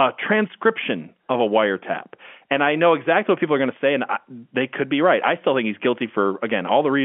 transcription of a wiretap. And I know exactly what people are going to say, and I, they could be right. I still think he's guilty for, again, all the